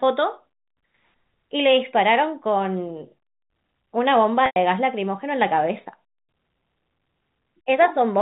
foto y le dispararon con una bomba de gas lacrimógeno en la cabeza. Esas son